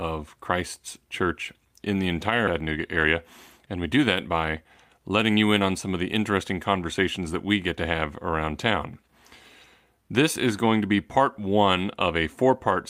of Christ's church in the entire Chattanooga area, and we do that by letting you in on some of the interesting conversations that we get to have around town. This is going to be part one of a four part